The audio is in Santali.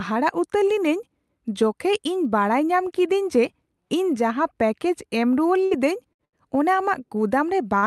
ᱦᱟᱦᱟᱲᱟᱜ ᱩᱛᱟᱹᱨ ᱞᱤᱱᱟᱹᱧ ᱡᱚᱠᱷᱮᱡ ᱤᱧ ᱵᱟᱰᱟᱭ ᱧᱟᱢ ᱠᱤᱫᱟᱹᱧ ᱡᱮ ᱤᱧ ᱡᱟᱦᱟ ᱯᱮᱠᱮᱡᱽ ᱮᱢ ᱨᱩᱣᱟᱹᱲ ᱞᱤᱫᱟᱹᱧ ᱚᱱᱟ ᱟᱢᱟᱜ ᱜᱩᱫᱟᱹᱢ ᱨᱮ ᱵᱟᱝ